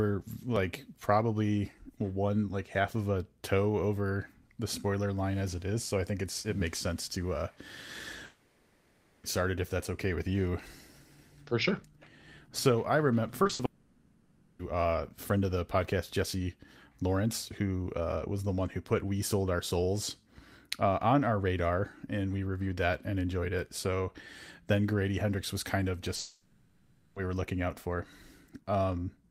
we're like probably one like half of a toe over the spoiler line as it is. So I think it's it makes sense to uh, started if that's okay with you. For sure. So I remember. First of to uh, friend of the podcast Jesse Lawrence, who uh, was the one who put "We Sold Our Souls" uh, on our radar, and we reviewed that and enjoyed it. So then Grady Hendrix was kind of just we were looking out for. Um,